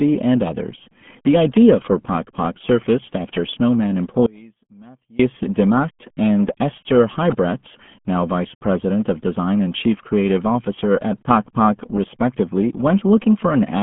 and others. The idea for Pok Pok surfaced after Snowman employees Matthias Demaeght and Esther Huybreghts, now Vice President of Design and Chief Creative Officer at Pok Pok respectively, went looking for an app